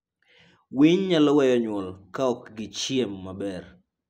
Winy nyalo weyo nyuol ka ok gichiem maber.